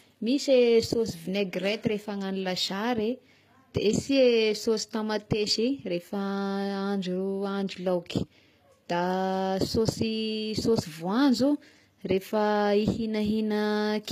misy e sôsy vinaigrety rehefa agnano lasary eh, de sia sôsy tamatesy rehefa ahandro ahandro laoky, da sôsy sôsy voanjo rehefa ihignahigna